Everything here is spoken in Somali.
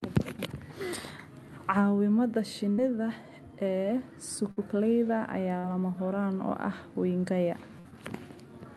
Caawimada shinnida ee sukukleyda ayaa lama huraan u ah wingaya.